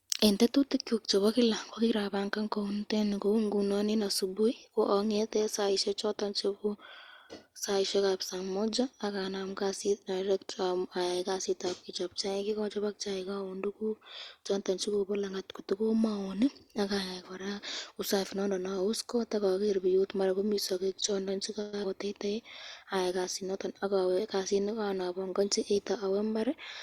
Eng tetutikyuk chebo Kila kokirabangan kou niteni, eng asubuhi angete saisyek choton chebo saa Moja akanam kasit direct, ayai kasitab kechob chaik yekachobok chaiki aun tukuk chondo chekobo langati kotikomaun ,akayai koraa usafi nondon aus kot akaun tukuk, akaker biut maran komi sakek chondon chikakoteitei ayai kasinondon akawe kasit nekarobanganchi either awe imbari